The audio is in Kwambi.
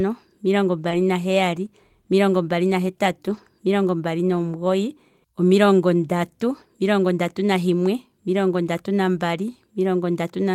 omilongo mbali naheyali, omilongo mbali nahetatu, omilongo mbali nomugoyi, omilongo ndatu, omilongo ndatu nahimwe, omilongo ndatu nambali, omilongo ndatu